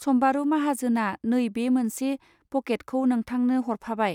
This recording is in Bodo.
सम्बारू माहाजोना नै बे मोनसे पॅकेट खौ नोंथांनो हरफाबाय.